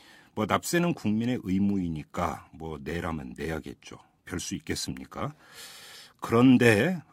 뭐 납세는 국민의 의무이니까 뭐 내라면 내야겠죠. 별 수 있겠습니까? 그런데